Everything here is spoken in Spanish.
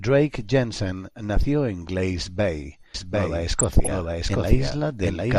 Drake Jensen nació en Glace Bay, Nueva Escocia, en la Isla del